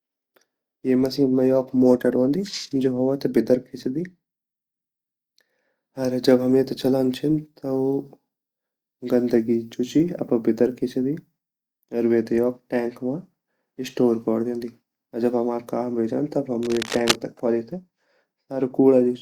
ये मशीन मा योक मोटर रैंदी जु हवा ते बितर खीचदी अर जब हम येते चलौंदा छिन ता उ गन्दगी अपरा भीतर खेचदी अर वेते योक टैंक मा स्टोर कोर दयान्दी अर जब हमा काम वे जांदू तब हम वे टैंक ते ख्वोली ते अर कूड़ा जु